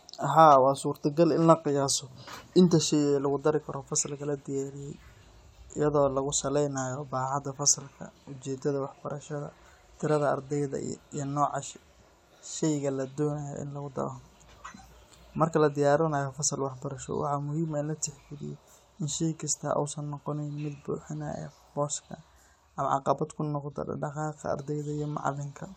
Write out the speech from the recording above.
Haa wa surtagal in laqaayaso intashey lagudari Karo fasalkaa ladiyariyee iyadayo lagusaleynaayo bacadaa fasalka ujeedadha wahbarashadha tiradha ardeydaa iyo nooca shaygaa ladoonayo iin lagudaaro marka ladiiyarinaayo fasal wax barashoo waxaa muhiim ah iin latix gaaliyo iin shaay kasto uu miid buu xinayo booska ama caqabad ku noqdo dhaaqdhaqaqa ardayda ama macaalinka